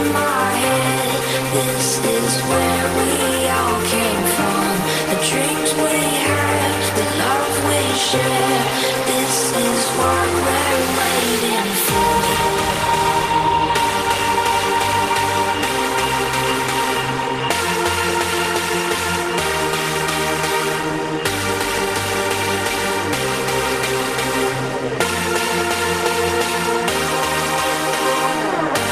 dreams we have, the love we share. This is why.